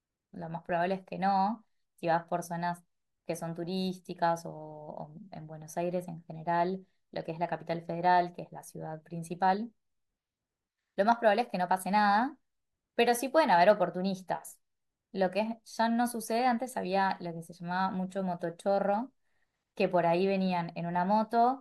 lo más probable es que no. Si vas por zonas que son turísticas o, o en Buenos Aires en general, lo que es la capital federal, que es la ciudad principal, lo más probable es que no pase nada, pero sí pueden haber oportunistas. Lo que es- ya no sucede, antes había lo que se llamaba mucho motochorro que por ahí venían en una moto